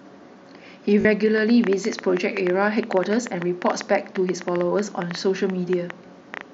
he regularly visits Project Ara headquarters and reports back to his followers on social media